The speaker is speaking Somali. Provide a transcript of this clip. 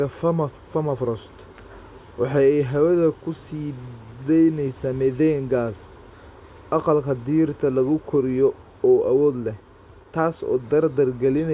permafrost waxa ay hawada ku sii daynaysaa methane, gaas aqalka dhirta lagu koriyo oo awood leh, taas oo dardar galinaysa